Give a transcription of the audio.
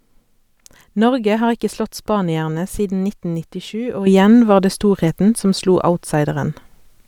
Norge har ikke slått spanierne siden 1997, og igjen var det storheten som slo outsideren.